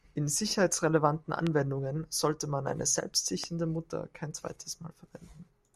In sicherheitsrelevanten Anwendungen sollte man eine selbstsichernde Mutter kein zweites Mal verwenden.